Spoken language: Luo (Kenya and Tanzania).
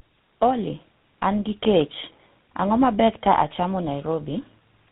Olly, an gi kech, ang'o ma ber ka achamo Nairobi?